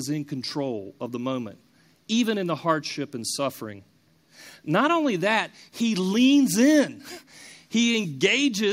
is in control of the moment even in the hardship and suffering. Not only that, he leans in, he engages